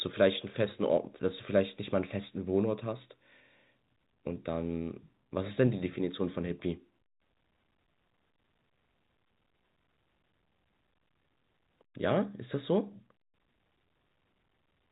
du vielleicht einen festen Ort, dass du vielleicht nicht mal einen festen Wohnort hast und dann, was ist denn die Definition von Hippie? Ja, ist das so?